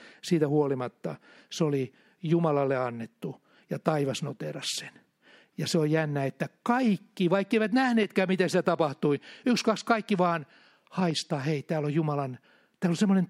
siitä huolimatta, se oli Jumalalle annettu ja taivas noteras sen. Ja se on jännä, että kaikki, vaikka eivät nähneetkään, miten se tapahtui, yksi, kaksi, kaikki vaan haistaa, hei, täällä on Jumalan, täällä on semmoinen